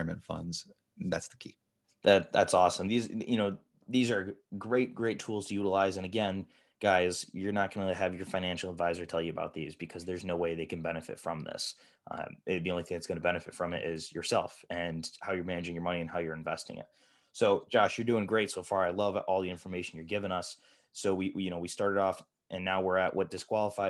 funds. That's the key that that's awesome. These you know these are great great tools to utilize. And again, guys, you're not going to have your financial advisor tell you about these because there's no way they can benefit from this. Um, it, eh, the only thing that's going to benefit from it is yourself and how you're managing your money and how you're investing it. So, Josh, you're doing great so far. I love all the information you're giving us. So we, we you know we started off and now we're at what disqualifies